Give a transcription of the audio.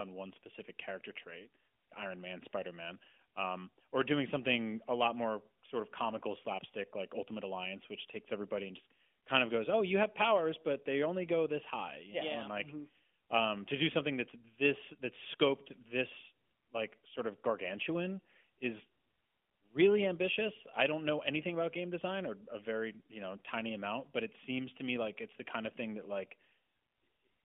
on one specific character trait, like Iron Man, Spider Man, um, or doing something a lot more sort of comical slapstick like Ultimate Alliance, which takes everybody and just kind of goes, "Oh, you have powers, but they only go this high," you yeah. know, and like mm-hmm. um, to do something that's this that's scoped this like sort of gargantuan is really ambitious. I don't know anything about game design or a very, you know, tiny amount, but it seems to me like it's the kind of thing that like